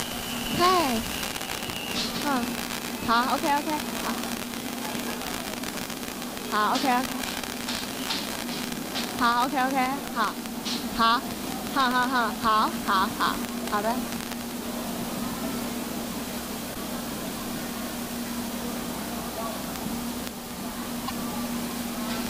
嗨。嗯，好，OK，OK，好。好，OK，OK。好，OK，OK，好。好，好好好，好好好，好的。